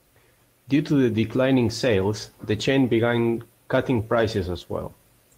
Due to declining sales, the chain began cutting prices as well.